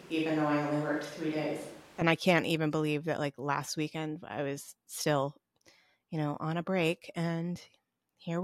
even though I only worked three days. And I can't even believe that like last weekend I was still, you know, on a break. And here